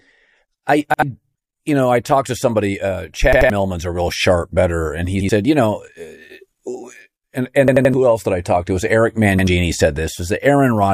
I, I, you know, I talked to somebody. Uh, Chad Millman's a real sharp better, and he said, you know. Uh, and and who else did I talk to? It was Eric Mangini said this. Is that Aaron